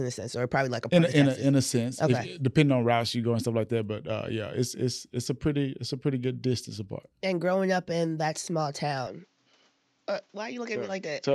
in a sense, or probably like a in a, in a, in a sense. Okay. depending on routes you go and stuff like that, but uh, yeah, it's it's it's a pretty it's a pretty good distance apart. And growing up in that small town, uh, why are you looking tough, at me like that?